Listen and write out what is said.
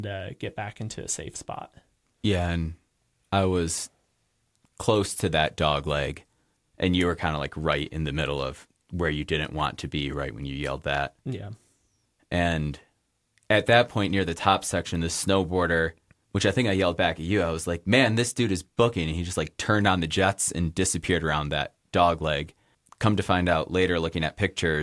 uh, get back into a safe spot. Yeah, and I was close to that dog leg, and you were kind of like right in the middle of where you didn't want to be right when you yelled that. Yeah. And at that point near the top section, the snowboarder, which I think I yelled back at you, I was like, man, this dude is booking. And he just like turned on the jets and disappeared around that dog leg come to find out later looking at pictures,